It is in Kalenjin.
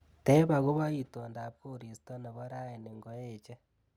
Teep agoba itondab koristo nebo raini ngoeche